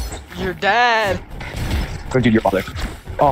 Your dad. Could oh, you your father? Oh.